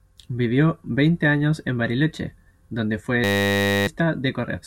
Vivió veinte años en Bariloche, donde fue telegrafista de Correos.